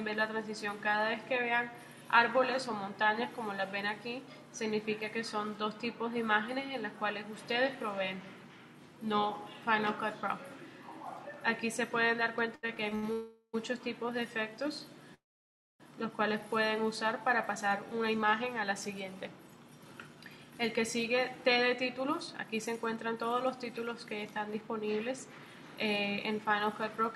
ver la transición. Cada vez que vean árboles o montañas, como las ven aquí, significa que son dos tipos de imágenes en las cuales ustedes proveen, no Final Cut Pro. Aquí se pueden dar cuenta que hay muchos tipos de efectos los cuales pueden usar para pasar una imagen a la siguiente. El que sigue T de títulos, aquí se encuentran todos los títulos que están disponibles eh, en Final Cut Pro